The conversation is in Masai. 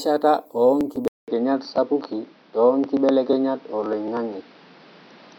Erishata oonkibelekenyat sapuki toonkibeleknyat oloingange.